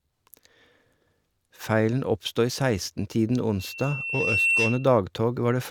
Feilen oppsto i 16-tiden onsdag, og østgående dagtog var det